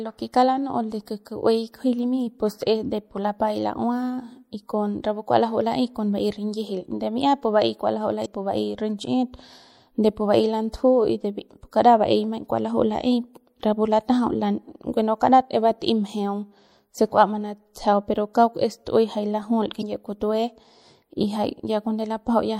lo que kauk lanu'u de lo que ku'uey kunji limy pues es de pu lapay la'ua y con rapu kua laju'u la'ey con be'ey rinyijil de mi'ia pu ba'ey kua laju'u laey pu ba'ey rinchi'it de pu ba'ey lantju y de pu kara ba'ey maiñ kua laju'u la'ey rapu latajau bueno karat es bat'ey mjeung se kua manatsajau pero kauk es tu'uey jay lajul kinyie kutue y ya jay cuando lapajau